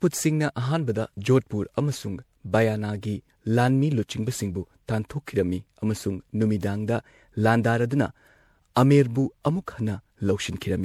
ꯔꯥꯖꯄꯨꯠꯁꯤꯡꯅ ꯑꯍꯥꯟꯕꯗ ꯖꯣꯙꯄꯨꯔ ꯑꯃꯁꯨꯡ ꯕꯌꯥꯅꯥꯒꯤ ꯂꯥꯟꯃꯤ ꯂꯨꯆꯤꯡꯕꯁꯤꯡꯕꯨ ꯇꯥꯟꯊꯣꯛꯈꯤꯔꯝꯃꯤ ꯑꯃꯁꯨꯡ ꯅꯨꯃꯤꯗꯥꯡꯗ ꯂꯥꯟꯗꯥꯔꯗꯨꯅ ꯑꯃꯦꯔꯕꯨ ꯑꯃꯨꯛ ꯍꯟꯅ ꯂꯧꯁꯤꯟꯈꯤꯔꯝꯃꯤ꯫